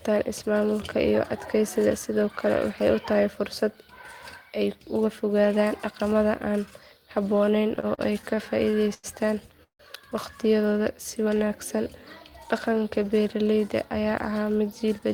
bartaan ismaamul iyo adkaysi sidoo kale waxay u tahay fursad ay uga fogaadaan dhaqamada aan habboonayn oo ay kaga faa'iidaystaan wakhtigooda si wanaagsan dhaqanka beeralayda ayaa ahaa mid jiilba